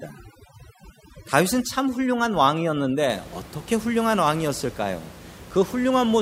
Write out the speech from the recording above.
다윗은 참 훌륭한 왕이었는데 어떻게 훌륭한 왕이었을까요? 그 훌륭한